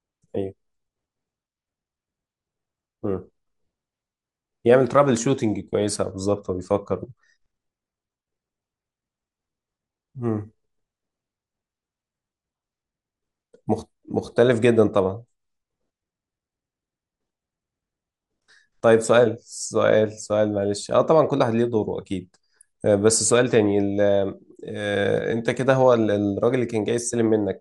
ايوه مم. يعمل ترابل شوتنج كويسة بالظبط هو بيفكر مم. مخت... مختلف جدا طبعا طيب سؤال سؤال سؤال معلش اه طبعا كل واحد ليه دوره اكيد آه، بس سؤال تاني ال... آه، انت كده هو ال- الراجل اللي كان جاي يستلم منك